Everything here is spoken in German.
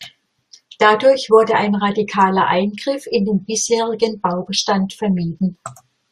Dadurch wurde ein radikaler Eingriff in den bisherigen Baubestand vermieden.